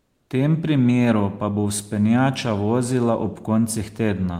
V tem primeru pa bo vzpenjača vozila ob koncih tedna.